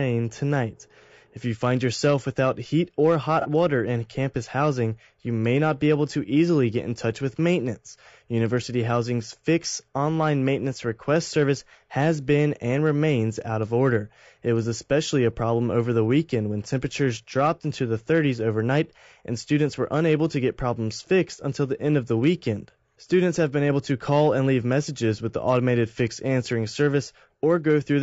rain tonight. If you find yourself without heat or hot water in campus housing, you may not be able to easily get in touch with maintenance. University Housing's fixed online maintenance request service has been and remains out of order. It was especially a problem over the weekend when temperatures dropped into the 30s overnight and students were unable to get problems fixed until the end of the weekend. Students have been able to call and leave messages with the automated fixed answering service or go through